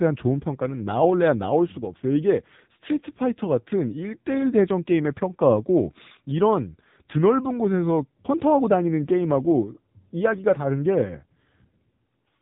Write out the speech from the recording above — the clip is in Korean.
대한 좋은 평가는 나올래야 나올 수가 없어요. 이게 스트리트 파이터 같은 1대1 대전 게임의 평가하고 이런 드넓은 곳에서 헌터하고 다니는 게임하고 이야기가 다른 게